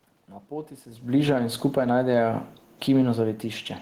Na poti se zbližajo in skupaj najdejo Kimino zavetišče.